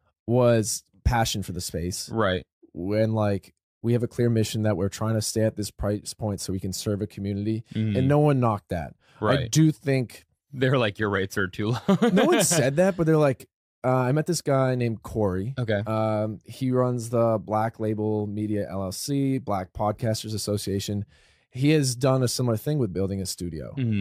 was passion for the space, right? When like we have a clear mission that we're trying to stay at this price point so we can serve a community, mm. and mm-hmm. no one knocked that. Right. I do think they're like your rates are too low. no one said that, but they're like uh, I met this guy named Corey. Okay. Um, he runs the Black Label Media LLC, Black Podcasters Association. He has done a similar thing with building a studio. Mm-hmm.